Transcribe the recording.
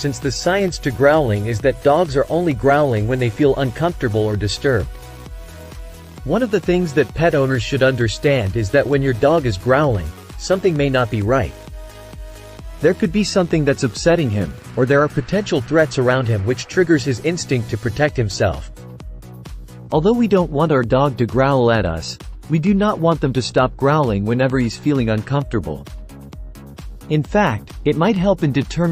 since the science to growling is that dogs are only growling when they feel uncomfortable or disturbed. One of the things that pet owners should understand is that when your dog is growling, something may not be right. There could be something that's upsetting him, or there are potential threats around him which triggers his instinct to protect himself, Although we don't want our dog to growl at us, we do not want them to stop growling whenever he's feeling uncomfortable. In fact, it might help in determining